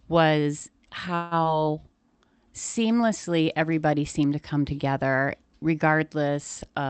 was how seamlessly everybody seemed to come together, regardless